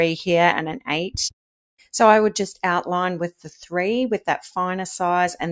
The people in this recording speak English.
here and an eight. So I would just outline with the three with that finer size and